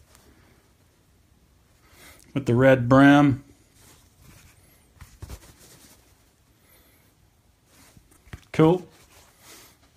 With the red brim. Cool.